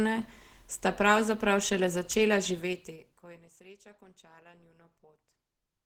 sta pravzaprav šele začela živeti, ko je nesreča končala njuno pot.